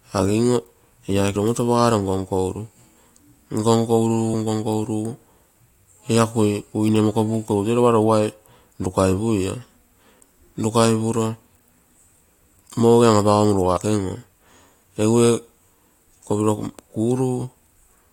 agin oo ee aike nomoto apagaro nkonko uru, nko nko urumo, nko nko urumo ia kui wind ee mokopugu iko egu toi lopa rougai rukaipuio rogaken oo, egu ee kopiro kuuruu,